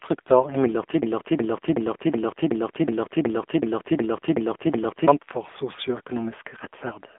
frykter imidlertid kamp for sosioøkonomisk rettferd.